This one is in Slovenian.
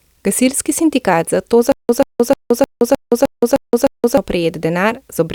Gasilski sindikat zato prejet denar z